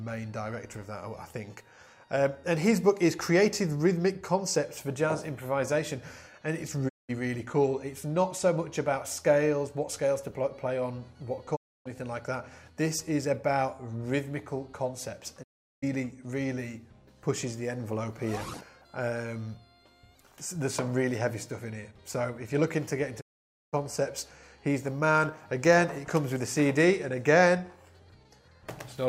main director of that, I think. Um, and his book is Creative Rhythmic Concepts for Jazz Improvisation and it's really, really cool. It's not so much about scales, what scales to play on, what chords anything like that. This is about rhythmical concepts really, really pushes the envelope here. Um, there's some really heavy stuff in here. So if you're looking to get into concepts, he's the man. Again, it comes with a CD and again, it's not